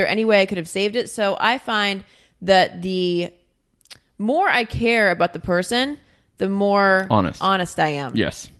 any way I could have saved it? So I find that the more I care about the person, the more honest honest I am. Yes.